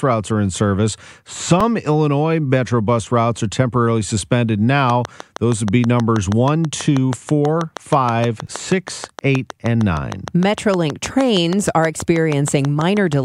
routes are in service. Some Illinois Metro bus routes are temporarily suspended now those would be numbers one, two, four, five, six, eight, and 9. Metrolink trains are experiencing minor